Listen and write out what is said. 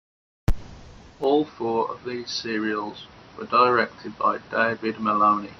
All four of these serials were directed by David Maloney.